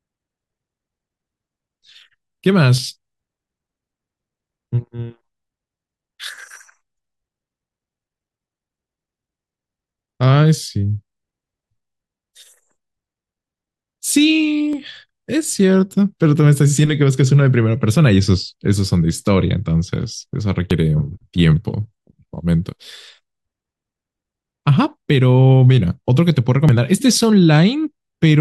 ¿Qué más? Mm, Ay, sí. Sí, es cierto, pero tú me estás diciendo que buscas uno de primera persona y esos, esos son de historia, entonces eso requiere un tiempo, un momento. Ajá, pero mira, otro que te puedo recomendar. Este es online, pero